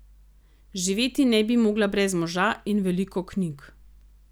Živeti ne bi mogla brez moža in veliko knjig.